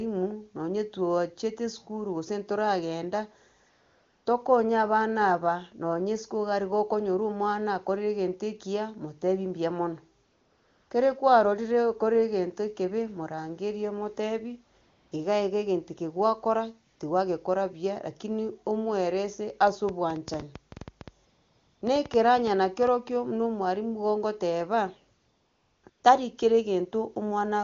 abalimu nonye twachete esukuru gose ntoragenda tokonye abana aba nonya isiko iga aria gokonyora omwana akorire egente ekiya motebi mbuya mono, kere kwarorire ogokora egente ekebe, morangerie omotebi iga iga egente eke gwakora tigwagekora buya lakini omwerese ase obwanchani. Na ekeranya nakerokio buna omwalimu igo ngoteba tari kera egento omwana